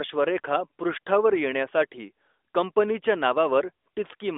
पार्श्वरेखा पृष्ठावर येण्यासाठी कंपनीच्या नावावर टिचकी